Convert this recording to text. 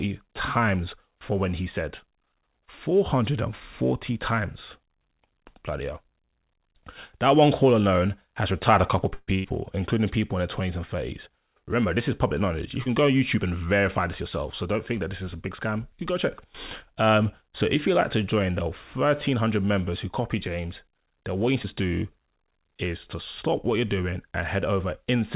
times for when he said. 440 times. Bloody hell. That one call alone has retired a couple people, including people in their 20s and 30s. Remember, this is public knowledge. You can go on YouTube and verify this yourself. So don't think that this is a big scam. You go check. Um, so if you'd like to join the 1,300 members who copy James, then what you need to do is to stop what you're doing and head over instantly